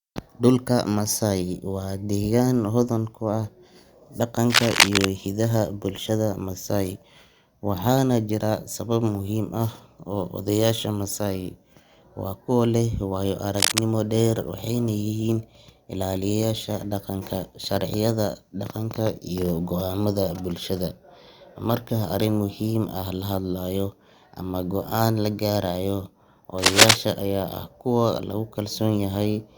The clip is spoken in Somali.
Dhulka Masai waa deegaan hodan ku ah dhaqanka iyo hiddaha bulshada Masai, waxaana jira sabab muhiim ah oo odayaasha loogu ogolyahay inay hadlaan. Odayaasha Masai waa kuwa leh waayo-aragnimo dheer, waxayna yihiin ilaaliyeyaasha dhaqanka, sharciyada dhaqanka iyo go’aamada bulshada. Marka arrin muhiim ah la hadlayo ama go’aan la gaarayo, odayaasha ayaa ah kuwa lagu kalsoon yahay